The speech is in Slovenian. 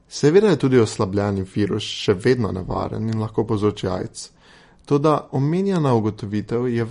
Seveda je tudi oslabljeni virus še vedno nevaren in lahko povzroči aids, toda omenjena ugotovitev je